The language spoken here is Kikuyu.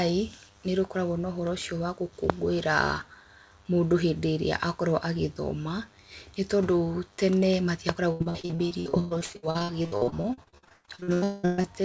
nĩ rũkoragwo na ũhoro ũcio wa gũkũngũĩra mũndũ hĩndĩ ĩrĩa akorwo a gĩthoma, nĩ tondũ tena matiakoragwo mahĩbĩirie ũhoro ucio wa gĩthomo, tondũ nĩ wakoraga